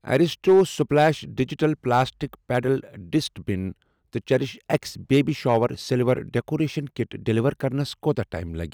Aristo splash digital plastic pedal dust bin تہٕ cherish X baby shower silver decoration kit deliver کرنَس کوتاہ time لَگہِ۔